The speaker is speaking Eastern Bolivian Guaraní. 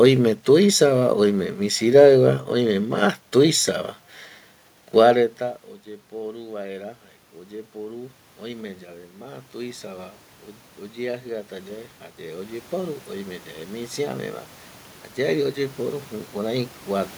oime tuisava, oime misiraiva, oime ma tuisava, kua reta oyeporu vaera jaeko oyeporu oime yave ma tuisava oyeajiata yae jayae oyeporu, oime yave misiaveva jayaevi oyeporu, jukurai kua